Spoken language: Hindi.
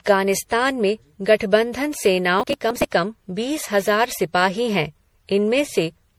अफ़गानिस्तान में गठबंधन सेनाओं के कम से कम बीस हज़ार सिपाही हैं, इनमें से